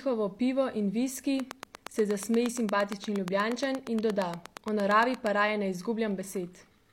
njihovo pivo in viski," se zasmeji simpatični Ljubljančan in doda: "O naravi pa raje ne izgubljam besed.